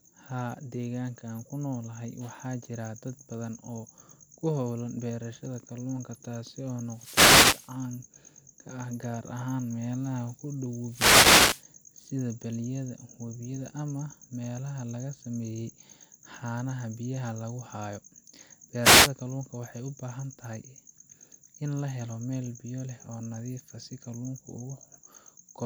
Haa, deegaanka aan ku noolahay waxaa jira dad badan oo ku hawlan beerashada kalluunka taasoo noqotay mid caan ah gaar ahaan meelaha u dhow biyaha sida balliyada, webiyada, ama meelaha laga sameeyey haamaha biyaha lagu hayo. Beerashada kalluunka waxay u baahan tahay in la helo meel biyo leh oo nadiif ah si kalluunka uu ugu